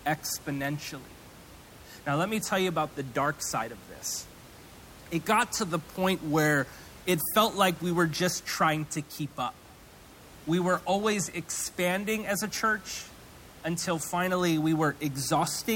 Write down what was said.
exponentially. Now, let me tell you about the dark side of this. It got to the point where it felt like we were just trying to keep up. We were always expanding as a church until finally we were exhausting